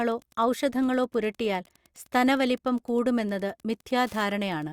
ഔഷധങ്ങളൊ പുരട്ടിയാൽ സ്തനവലിപ്പം കൂടുമെന്നത് മിഥ്യാധാരണയാണ്